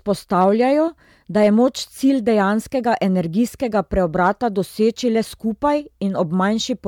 izpostavljajo, da je moč cilj dejanskega energijskega preobrata doseči le skupaj in ob manjši